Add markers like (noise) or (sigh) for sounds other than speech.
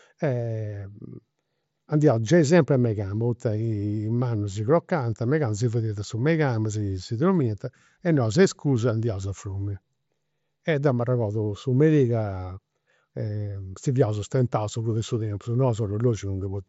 Andiaus giai sempri a meigama poita i' mannus si crocant a meigama, si fadiant su meigama, si dromiant, e nosu a i scusi andiaus a frumini. E deu m'arregodu su merì ca (hesitation) si fiaus stentaus prus de tempus, nosu orologiu non ndi